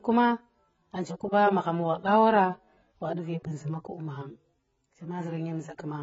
ku ma aa nje kuba magham wa qa wora wa du ve bun zuma ku bu magham, chema zuran nyem za ku magham